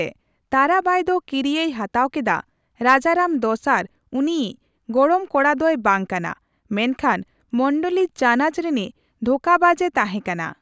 ᱨᱮ, ᱛᱟᱨᱟᱵᱟᱭ ᱫᱚ ᱠᱤᱨᱭᱟᱹᱭ ᱦᱟᱛᱟᱣ ᱠᱮᱫᱟ ᱨᱟᱡᱟᱨᱟᱢ ᱫᱚᱥᱟᱨ ᱩᱱᱤᱭᱤᱡ ᱜᱚᱲᱚᱢ ᱠᱚᱲᱟ ᱫᱚᱭ ᱵᱟᱝ ᱠᱟᱱᱟ, ᱢᱮᱱᱷᱟᱱ ᱢᱚᱸᱰᱞᱤ ᱪᱟᱱᱟᱪ ᱨᱮᱱᱤᱡ ᱫᱷᱟᱠᱟᱵᱟᱡ ᱮ ᱛᱟᱦᱮᱸ ᱠᱟᱱᱟ᱾